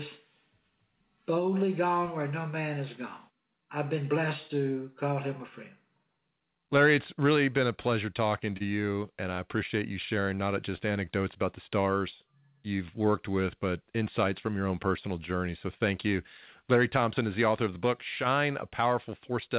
boldly gone where no man has gone. I've been blessed to call him a friend. Larry, it's really been a pleasure talking to you, and I appreciate you sharing not just anecdotes about the stars you've worked with, but insights from your own personal journey. So thank you. Larry Thompson is the author of the book, Shine, a powerful four step